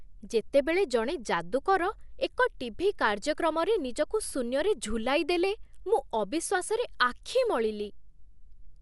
ଯେତେବେଳେ ଜଣେ ଯାଦୁକର ଏକ ଟିଭି କାର୍ଯ୍ୟକ୍ରମରେ ନିଜକୁ ଶୂନ୍ୟରେ ଝୁଲାଇଦେଲେ, ମୁଁ ଅବିଶ୍ୱାସରେ ଆଖି ମଳିଲି।